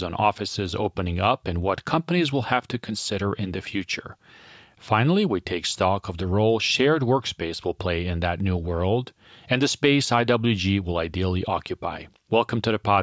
on offices opening up and what companies will have to consider in the future. Finally, we take stock of the role shared workspace will play in that new world and the space IWG will ideally occupy. Welcome to the pod,